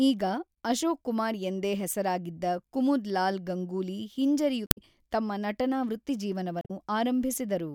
ಈಗ ಅಶೋಕ್ ಕುಮಾರ್ ಎಂದೇ ಹೆಸರಾಗಿದ್ದ ಕುಮುದ್‌ಲಾಲ್ ಗಂಗೂಲಿ ಹಿಂಜರಿಯುತ್ತಲೇ ತಮ್ಮ ನಟನಾ ವೃತ್ತಿಜೀವನವನ್ನು ಆರಂಭಿಸಿದರು.